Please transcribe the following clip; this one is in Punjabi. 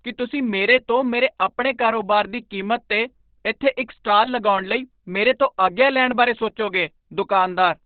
ਕੀ ਤੁਸੀਂ ਮੇਰੇ ਤੋਂ ਮੇਰੇ ਆਪਣੇ ਕਾਰੋਬਾਰ ਦੀ ਕੀਮਤ 'ਤੇ ਇੱਥੇ ਇੱਕ ਸਟਾਲ ਲਗਾਉਣ ਲਈ ਮੇਰੇ ਤੋਂ ਆਗਿਆ ਲੈਣ ਬਾਰੇ ਸੋਚੋਗੇ ਦੁਕਾਨਦਾਰ